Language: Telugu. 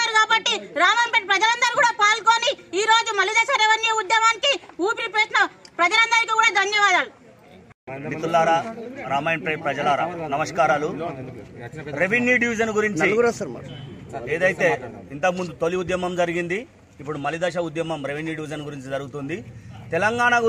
ఉన్నారు కాబట్టి రామాయపేట ప్రజలందరూ కూడా పాల్గొని ఈ రోజు మలిదశ మిత్రులారా రామాయణ ప్రజలారా నమస్కారాలు రెవెన్యూ డివిజన్ గురించి ఏదైతే ఇంతకుముందు తొలి ఉద్యమం జరిగింది ఇప్పుడు మలిదశ ఉద్యమం రెవెన్యూ డివిజన్ గురించి జరుగుతుంది తెలంగాణ